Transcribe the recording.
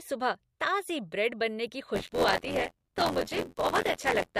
सुबह ताज़ी ब्रेड बनने की खुशबू आती है तो मुझे बहुत अच्छा लगता